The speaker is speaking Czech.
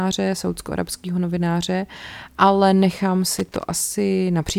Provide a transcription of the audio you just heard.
novináře, saudsko-arabského novináře, ale nechám si to asi na